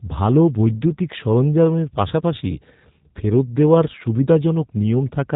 ভালো বৈদ্যুতিক সরঞ্জামের পাশাপাশি ফেরত দেওয়ার সুবিধাজনক নিয়ম থাকা